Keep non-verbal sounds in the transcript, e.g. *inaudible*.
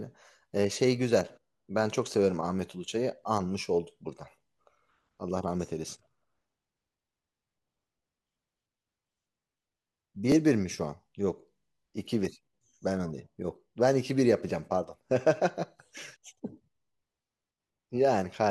böyle. Ee, şey güzel. Ben çok severim Ahmet Uluçay'ı. Anmış olduk buradan. Allah rahmet eylesin. Bir bir mi şu an? Yok. iki bir. Ben öndeyim. Yok. Ben iki bir yapacağım pardon. *laughs* Yani